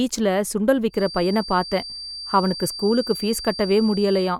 பீச்ல சுண்டல் விக்கிற பையன பாத்தேன் அவனுக்கு ஸ்கூலுக்கு ஃபீஸ் கட்டவே முடியலையாம்.